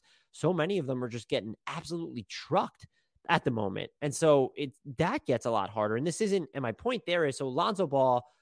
So many of them are just getting absolutely trucked at the moment. And so it that gets a lot harder. And this isn't and my point there is so Lonzo Ball,